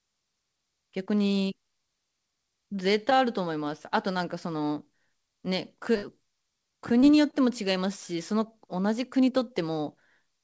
逆に絶対あると思います。あとなんかその、ね、く、国によっても違いますし、その同じ国とっても、